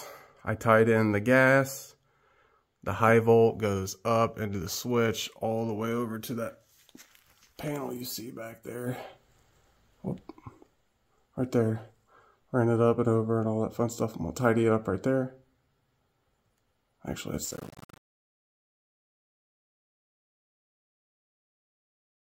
I tied in the gas. The high volt goes up into the switch all the way over to that panel you see back there. Right there. Ran it up and over and all that fun stuff. I'm going to tidy it up right there. Actually, that's their wire. But two plenums,